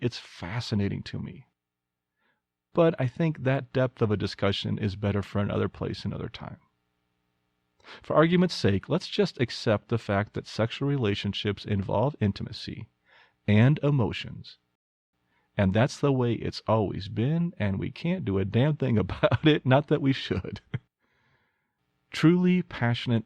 It's fascinating to me. But I think that depth of a discussion is better for another place, another time. For argument's sake, let's just accept the fact that sexual relationships involve intimacy and emotions. And that's the way it's always been, and we can't do a damn thing about it. Not that we should. Truly passionate,